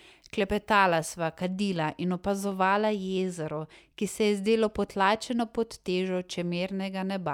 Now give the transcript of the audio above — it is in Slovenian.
Klepetala sva, kadila in opazovala jezero, ki se je zdelo potlačeno pod težo čemernega neba.